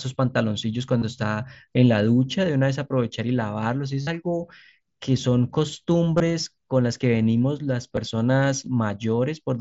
sus pantaloncillos cuando está en la ducha, de una vez aprovechar y lavarlos, es algo que son costumbres con las que venimos las personas mayores, por